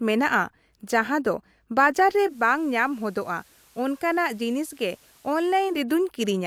ᱢᱮᱱᱟᱜᱼᱟ ᱡᱟᱸᱦᱟ ᱫᱚ ᱵᱟᱡᱟᱨ ᱨᱮ ᱵᱟᱝ ᱧᱟᱢ ᱦᱚᱫᱚᱜᱼᱟ ᱚᱱᱠᱟᱱᱟᱜ ᱡᱤᱱᱤᱥ ᱜᱮ ᱚᱱᱞᱟᱭᱤᱱ ᱨᱮᱫᱚᱧ ᱠᱤᱨᱤᱧᱟ